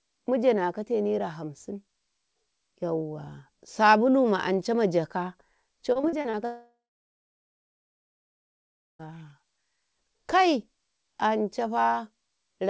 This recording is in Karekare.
mujanakate naira hamsin yauwa, sabulu ma anca majaka cawan mujakau kai ancafa